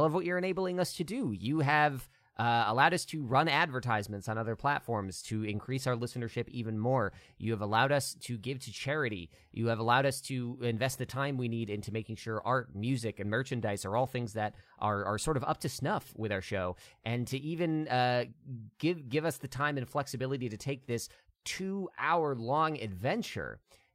love what you're enabling us to do. You have uh, allowed us to run advertisements on other platforms to increase our listenership even more. You have allowed us to give to charity. You have allowed us to invest the time we need into making sure art, music, and merchandise are all things that are, are sort of up to snuff with our show, and to even uh, give give us the time and flexibility to take this two hour long adventure